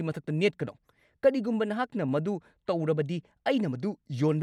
ꯃꯊꯛꯇ ꯅꯦꯠꯀꯅꯣ! ꯀꯔꯤꯒꯨꯝꯕ ꯅꯍꯥꯛꯅ ꯃꯗꯨ ꯇꯧꯔꯕꯗꯤ ꯑꯩꯅ ꯃꯗꯨ ꯌꯣꯟꯕ